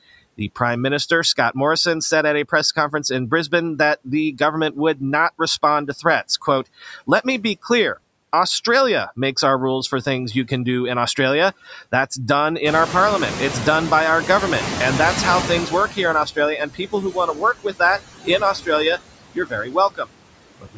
The Prime Minister, Scott Morrison, said at a press conference in Brisbane that the government would not respond to threats. Quote, Let me be clear. Australia makes our rules for things you can do in Australia. That's done in our parliament. It's done by our government. And that's how things work here in Australia. And people who want to work with that in Australia, you're very welcome. But we